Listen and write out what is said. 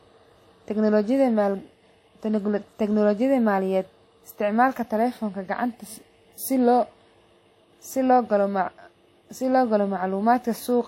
Teknolojiyada maliyed isticmalka telefonka gacanta sii logalo maclumadka suqa